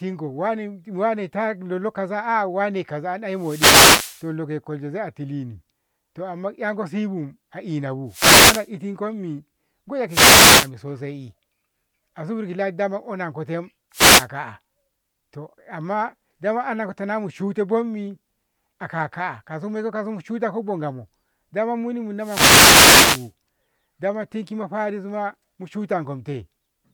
itinko wane- wane ta lolo kaza, ah wane kaza ai moɗibu to doloke kwalti zai a tilini amma 'yanko sibu a inabu amma na itinkommi koiya ki sha'awanni sosai. Asubur ki lahdi daman onankoti te aka ka'a to amma dama anankota na mushuta bommi aka ka'a kausomo mushuntonko bo Ngamo, dama muni munamonko yaressoto bu dama tinki mafarinsu ma mushukomte